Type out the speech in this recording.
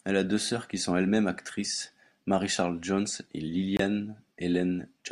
Elle a deux sœurs qui sont elles-mêmes actrices Mary-Charles Jones et Lillian Ellen